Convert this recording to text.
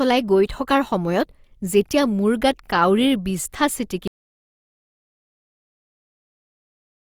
চলাই গৈ থকাৰ সময়ত যেতিয়া মোৰ গাত কাউৰিৰ বিষ্ঠা ছিটিকি লাগিছিল।